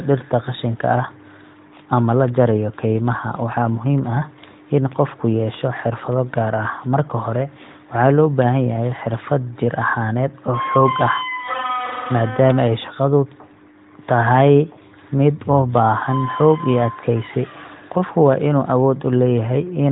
dhirta qashinka ah ama la jarayo kaymaha, waxaa muhiim ah in qofku yeesho xirfado gaar ah. Marka hore, waxaa loo baahan yahay xirfad jir ahaaneed oo xoog leh, maadaama ay shaqadu tahay mid u baahan xoog iyo adkaysi. Qofku waa inuu awood u leeyahay